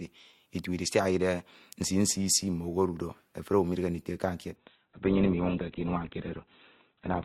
idi, siak edibe nsisi isi mmowu odu do efuri owu midighe ndito eka kied efuri nnyin iminwoñke k'inua kied oro ana afo